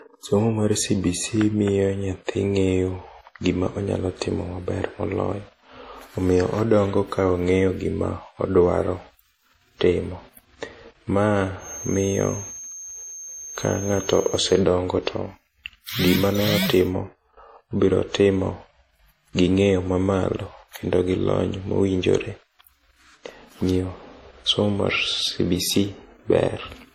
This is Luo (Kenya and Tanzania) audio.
Somo mar CBC miyo nyathi ng'eyo gimonyalo timo maber moloyo, omiyo odongo kaong'eyo gima odwaro timo. Ma miyo ka ng'ato osedongo to gima ne otimo ,obiro timo ging'eyo mamalo kendo gi lony mowinjore omiyo somo CBC ber.